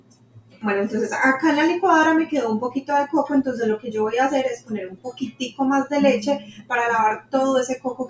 Bueno, entonces acá en la licuadora me quedó un poquito de coco, entonces lo que yo voy a hacer es poner un poquitico más de leche para lavar todo ese coco